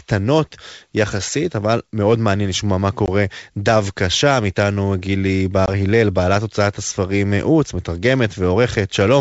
וקטנות יחסית, אבל מאוד מעניין לשמוע מה קורה דווקא שם. איתנו גילי בר הלל, בעלת הוצאת הספרים מעוץ, מתרגמת ועורכת. שלום.